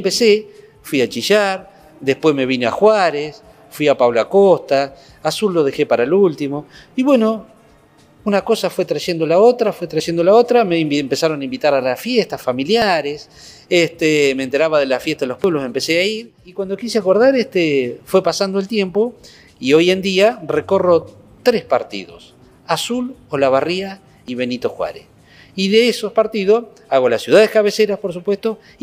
empecé, fui a chillar, después me vine a Juárez, fui a Paula Costa, Azul lo dejé para el último, y bueno, una cosa fue trayendo la otra, fue trayendo la otra, me empezaron a invitar a las fiestas familiares, este, me enteraba de la fiesta de los pueblos, empecé a ir, y cuando quise acordar, este, fue pasando el tiempo, y hoy en día recorro tres partidos, Azul, Olavarría y Benito Juárez. Y de esos partidos hago las ciudades cabeceras, por supuesto,